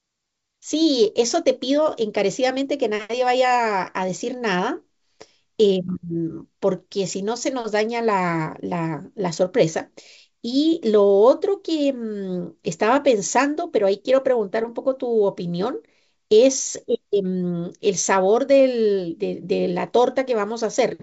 Sí, eso te pido encarecidamente que nadie vaya a decir nada. eh, mm, porque si no se nos daña la, la- la sorpresa. Y lo otro que mm, estaba pensando, pero ahí quiero preguntar un poco tu opinión, es eh, em, el sabor del- de, de la torta que vamos a hacer.